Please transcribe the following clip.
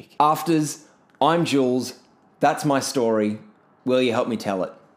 AFTRS, I'm Jules. That's my story. Will you help me tell it? Do